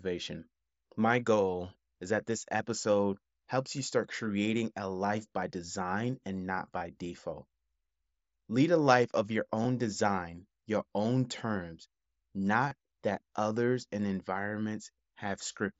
motivation. My goal is that this episode helps you start creating a life by design and not by default. Lead a life of your own design, your own terms, not that others and environments have scripted